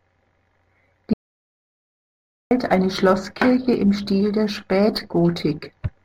eine Schlosskirche im Stil der Spätgotik.